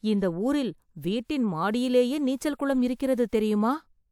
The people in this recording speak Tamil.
இந்த ஊரில், வீட்டின் மாடியிலேயே நீச்சல்குளம் இருக்கிறது தெரியுமா!